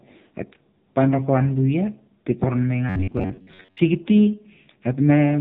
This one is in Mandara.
panakon bu i et a por namei ngan ikon sikit et be